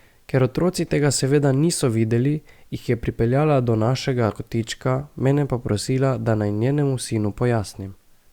Ker otroci tega seveda niso videli, jih je pripeljala do našega kotička, mene pa prosila, da naj njenemu sinu pojasnim.